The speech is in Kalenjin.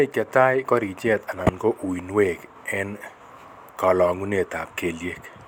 chetai ko richet anan ko uinwek en kalong'unet ab kelyek